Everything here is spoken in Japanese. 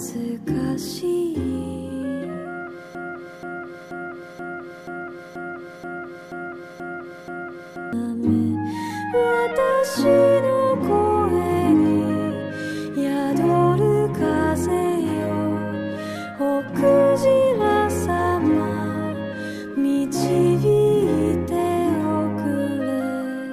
懐しいな目私の声に宿る風よ北